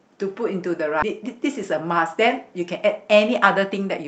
to put into the rice this this is a must then you can add any other thing that you